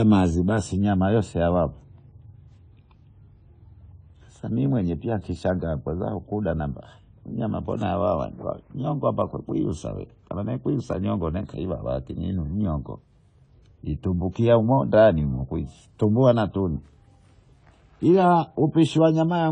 basi nyama yotese yawa sasa Mimi pia nikishanga kwanza hukudanamba mnyama mbona awawa ngongo ambaikusa wee awenekuikusa nyongo nekeivava lakini inyongo itumbukia ndani humo kuitumbua na tundu. Ila upishiwanyama ya